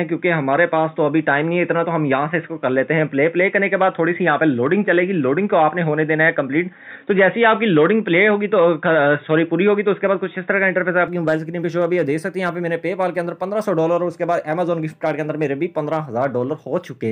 हैं क्योंकि हमारे पास तो अभी टाइम नहीं है इतना तो हम यहाँ से इसको कर लेते हैं प्ले प्ले करने के बाद थोड़ी सी यहाँ पे लोडिंग चलेगी लोडिंग को आपने होने देना है कंप्लीट तो जैसे ही आपकी लोडिंग प्ले होगी तो सॉरी पूरी होगी तो उसके बाद कुछ इस तरह का इंटरफेस आपकी मोबाइल स्क्रीन पर शो अभी दे सकते हैं यहाँ पे मेरे पेपाल के अंदर पंद्रह डॉलर और उसके बाद अमेजोन गिफ्ट कार्ड के अंदर मेरे भी पंद्रह डॉलर हो चुके